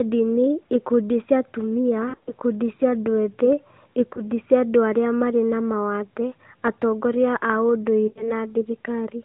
ndini, ikundi cia atumia, ikundi cia andũ ethĩ, ikundi cia andũ arĩa marĩ na mawathe, atongoria a ũndũire na thirikari,